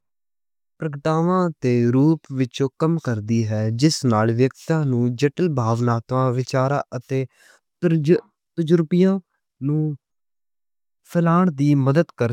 پرگٹاؤاں تے روپ وِچوں کم کردی ہے۔ جس نال ویکتی نوں جٹّل بھاوناتمک وچاراں اتے تجربیاں نوں پھیلانے دی مدد کر